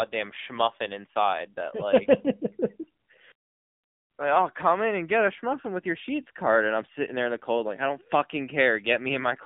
goddamn schmuffin inside that like like, oh, come in and get a schmuffin with your Sheetz card. And I'm sitting there in the cold, like, I don't fucking care. Get me in my